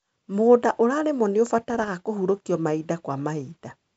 Mũgũnda ũrarĩmwo nĩ ũbataraga kũhurũkio mainda kwa mahinda.